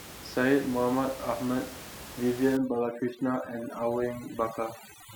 Syed Mohamed Ahmed Vivian Balakrishnan and Are Wing Bakar